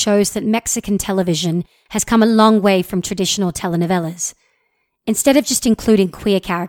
shows that Mexican television has come a long way from traditional telenovelas. Instead of just including queer